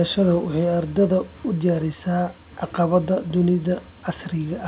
waxay ardayda u diyaarisaa caqabadaha dunida casriga